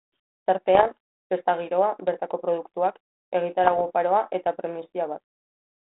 Tartean, festa giroa, bertako produktuak, egitarau oparoa eta primizia bat.